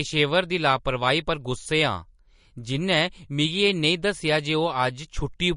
पेशेवर दी लापरवाही पर गुस्से आं जिʼन्नै मिगी एह् नेईं दस्सेआ जे ओह् अज्ज छुट्टी